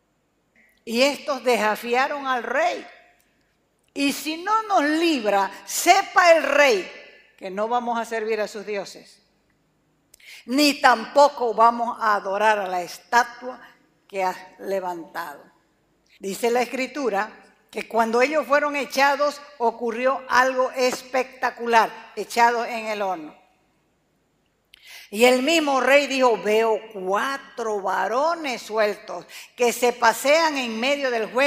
Y estos desafiaron al rey. Y si no nos libra, sepa el rey que no vamos a servir a sus dioses, ni tampoco vamos a adorar a la estatua que has levantado. Dice la escritura que cuando ellos fueron echados ocurrió algo espectacular, echados en el horno. Y el mismo rey dijo, veo cuatro varones sueltos que se pasean en medio del